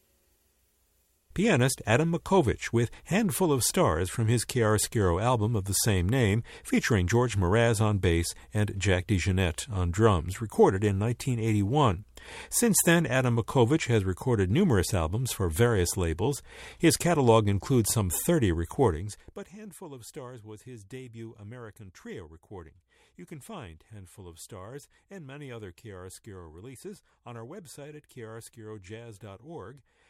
pianist Adam Makowicz with Handful of Stars from his Chiaroscuro album of the same name, featuring George Mraz on bass and Jack DeJohnette on drums, recorded in 1981. Since then, Adam Makowicz has recorded numerous albums for various labels. His catalog includes some 30 recordings, but Handful of Stars was his debut American trio recording. You can find Handful of Stars and many other Chiaroscuro releases on our website at chiaroscurojazz.org,